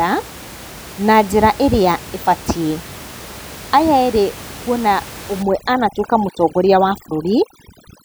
na njĩra ĩrĩa ĩbatiĩ. Aya erĩ kuona ũmwe anatuĩka mũtongoria wa bũrũri